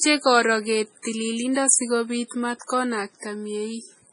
koro keet tililido sikobit matakonakta mnyeni